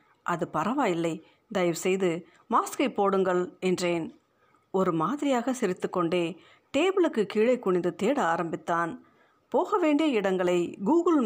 அது பரவாயில்லை தயவுசெய்து மாஸ்கை போடுங்கள் என்றேன் ஒரு மாதிரியாக சிரித்துக்கொண்டே டேபிளுக்கு கீழே குனிந்து தேட ஆரம்பித்தான் போக வேண்டிய இடங்களை கூகுள்